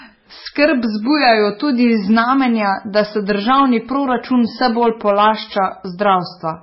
Skrb zbujajo tudi znamenja, da se državni proračun vse bolj polašča zdravstva.